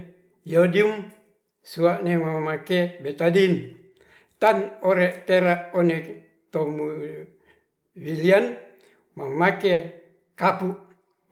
yodium sua'ne mamake betadin tan ore tera one tomuwilian memake kapu